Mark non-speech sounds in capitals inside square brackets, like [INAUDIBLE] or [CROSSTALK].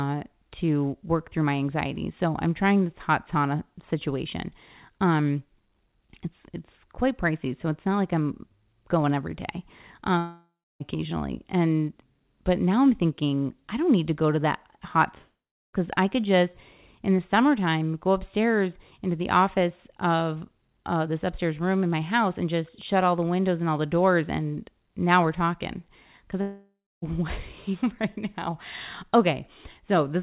Uh, to work through my anxiety. So I'm trying this hot sauna situation. Um, it's it's quite pricey, so it's not like I'm going every day. Um, occasionally, and but now I'm thinking I don't need to go to that hot because I could just in the summertime go upstairs into the office of uh, this upstairs room in my house and just shut all the windows and all the doors, and now we're talking because sweating [LAUGHS] right now. Okay, so this